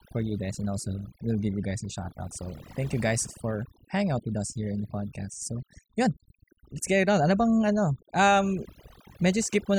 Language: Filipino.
for you guys and also we'll give you guys a shout out. So, thank you guys for hang out with us here in the podcast. So, yun. Let's get it on. Ano bang ano? Um, medyo skip muna